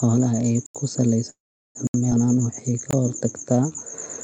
xoolaha ee ku salaysan meel bannaan waxay ka hortagtaa